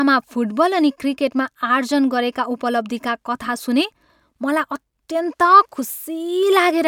football अनि क्रिकेटमा आर्जन गरेका उपलब्धीका कथा सुनेँ, मलाई अत्यन्त खुसी लागेर